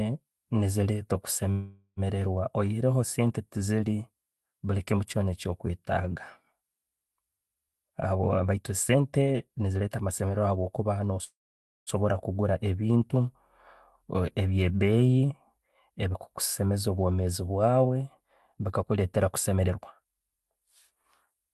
neziretta okusemererwa oyireho sente teziiri bulikimu kyona ekyo'kwettaga. baitu sente nezireeta amasemererwa habwokuba no'sobora okugura ebintu ebye beyi ebi kusemeeza obwomezi bwawe bukakuleetera okusemerewa.